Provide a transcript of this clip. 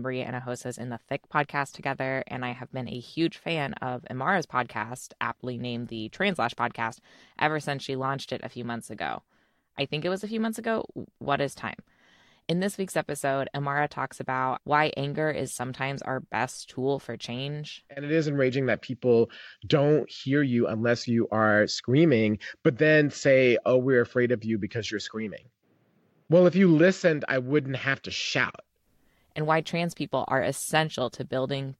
Maria Hinojosa's In the Thick podcast together, and I have been a huge fan of Imara's podcast, aptly named the Translash podcast, ever since she launched it a few months ago. I think it was a few months ago. What is time? In this week's episode, Imara talks about why anger is sometimes our best tool for change. And it is enraging that people don't hear you unless you are screaming, but then say, oh, we're afraid of you because you're screaming. Well, if you listened, I wouldn't have to shout. And why trans people are essential to building